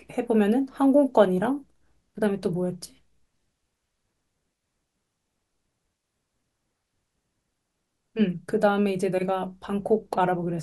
해보면은 항공권이랑 그다음에 또 뭐였지? 응, 그다음에 이제 내가 방콕 알아보기로